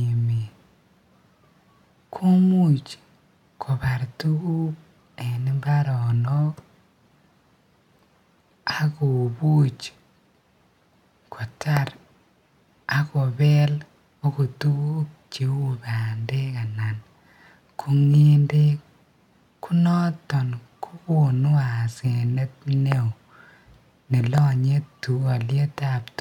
emetkomuch kobar tukuk en imbaronok ak kobuch kotar ak kobel akot tukuk cheuu bandek anan ko ngendek, ko noton kokonu asenet neo nelonye olietab